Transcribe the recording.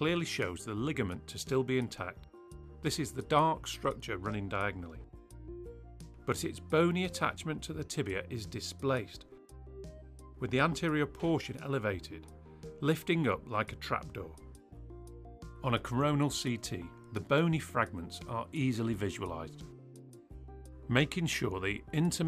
clearly shows the ligament to still be intact. This is the dark structure running diagonally. But its bony attachment to the tibia is displaced, with the anterior portion elevated, lifting up like a trapdoor. On a coronal CT, the bony fragments are easily visualised, Making sure the